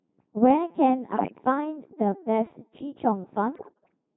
where can I find the best Chee Cheong Fun